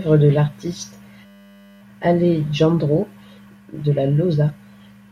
œuvre de l'artiste Alejandro de la Loza